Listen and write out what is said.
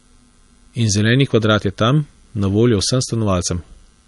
In zeleni kvadrat je tam, na voljo vsem stanovalcem.